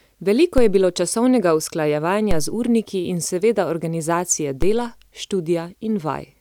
Veliko je bilo časovnega usklajevanja z urniki in seveda organizacije dela, študija in vaj.